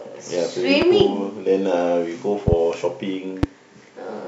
ya swimming pool then uh we go for shopping